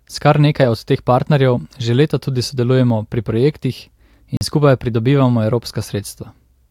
S kar nekaj od teh partnerjev že leta tudi sodelujemo pri projektih in skupaj pridobivamo evropska sredstva.